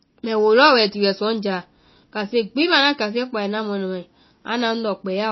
Mbɛ woo lɔɔ wɛ ai ti sɔɔ ŋjáa. Kase gbi, ŋna kase kpae na mɔɛ nu ma, anda ŋndɔ kpɛa